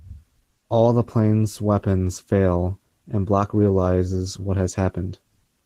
All the planes' weapons fail and Block realizes what has happened.